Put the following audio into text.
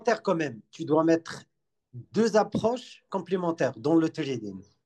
quand même. Tu dois mettre deux approches complémentaires dans le trading.